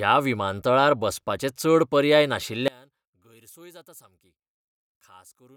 ह्या विमानतळार बसपाचे चड पर्याय नाशिल्ल्यान गैरसोय जाता सामकी, खास करून